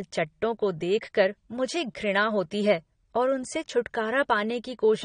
तिलचट्टों को देखकर मुझे घृणा होती है और उनसे छुटकारा पाने की कोशिश